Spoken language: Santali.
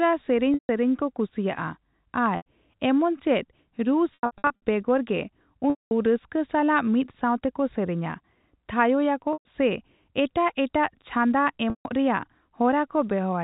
ᱥᱮᱨᱮᱧ ᱥᱮᱨᱮᱧ ᱠᱚ ᱠᱩᱥᱤᱭᱟᱜᱼᱟ ᱟᱨ ᱮᱢᱚᱱᱪᱮᱫ ᱨᱩᱼᱥᱟᱯᱟᱵ ᱵᱮᱜᱚᱨ ᱜᱮ ᱩᱱᱠᱩ ᱨᱟᱹᱥᱠᱟᱹ ᱥᱟᱞᱟᱜ ᱢᱤᱫᱥᱟᱣᱛᱮ ᱠᱚ ᱥᱮᱨᱮᱧᱟ, ᱛᱷᱟᱭᱚᱭᱟᱠᱚ ᱥᱮ ᱮᱴᱟᱜ ᱮᱴᱟᱜ ᱪᱷᱟᱸᱫᱟ ᱮᱢᱚᱜ ᱨᱮᱭᱟᱜ ᱦᱚᱨᱟᱠᱚ ᱵᱮᱣᱦᱟᱨᱟ